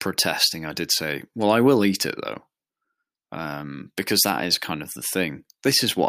protesting, I did say, well, I will eat it though. Um, because that is kind of the thing. This is what